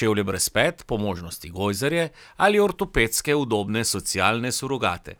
čevlje brez pet, po možnosti gojzarje ali ortopedske udobne socialne surogate.